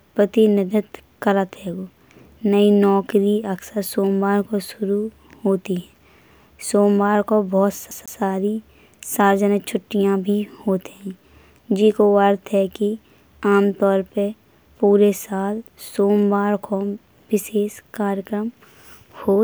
प्रतिनिधित्व करत हईंगो। नई नौकरी अक्सर सोमवार को शुरू होत हैंगी। सोमवार को बहुत सारी सार्वजनिक छुट्टियां भी होतों जेको अर्थ है। कि आमतौर पे पूरे साल सोमवार को विशेष कार्यक्रम होत